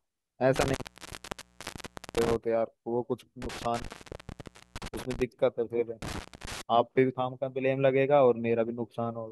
ऐसा तो यार वो कुछ दिक्कत है फिर आप पे भी काम का ब्लेम लगेगा और मेरा भी नुकसान होगा